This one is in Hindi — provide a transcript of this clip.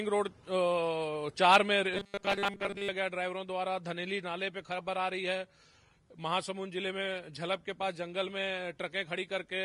रिंग रोड चार में चक्का जाम कर दिया गया ड्राइवरों द्वारा धनेली नाले पे खबर आ रही है महासमुंद जिले में झलप के पास जंगल में ट्रकें खड़ी करके